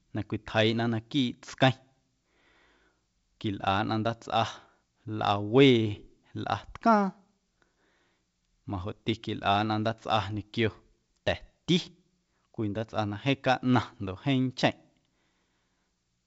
na cwitjeiiꞌna naquiiꞌ tsqueⁿ, quilꞌa nnꞌaⁿ ndaatsꞌaⁿ lꞌawee, lꞌatcaaⁿ, majoꞌti quilꞌa nnꞌaⁿ ndaatsꞌa ñequio ta̱ti cwii ndaatsꞌa na jeeⁿ caꞌnaⁿ ndoꞌ jeeⁿ ncheⁿꞌ.